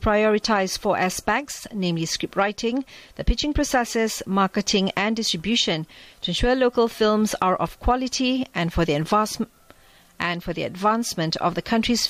prioritize four aspects, namely script writing, the pitching processes, marketing and distribution, to ensure local films are of quality and for the and for the advancement of the country's